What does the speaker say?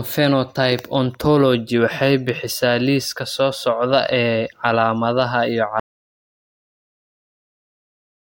Phenotype Ontology waxay bixisaa liiska soo socda ee calaamadaha iyo